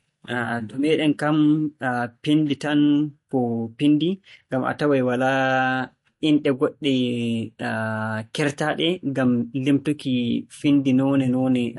To meeɗen kam, pinndi tan ko pinndi. Ngam a taway walaa inɗe goɗɗe keertaaɗe ngam limtuki pinndi noone-noone